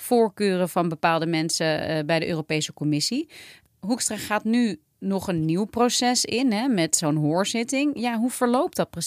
voorkeuren van bepaalde mensen eh, bij de Europese Commissie. Hoekstra gaat nu nog een nieuw proces in hè, met zo'n hoorzitting. Ja, hoe verloopt dat precies?